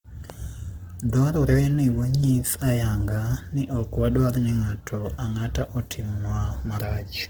Dwarore ni wanyis ayanga ni ok wadwar ni ng'ato ang'ata otimnwa marach.